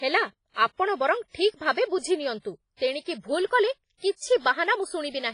ହେଲା, ଆପଣ ବରଂ ଠିକ୍‌ଭାବେ ବୁଝିନିଅନ୍ତୁ। ତେଣିକି ଭୁଲ୍ କଲେ କିଛି ବାହାନା ମୁଁ ଶୁଣିବି ନାହିଁ।